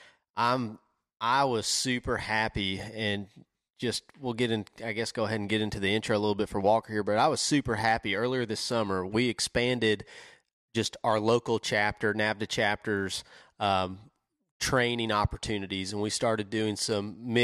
i'm i was super happy and just we'll get in i guess go ahead and get into the intro a little bit for walker here but i was super happy earlier this summer we expanded just our local chapter NAVHDA chapters um, training opportunities and we started doing some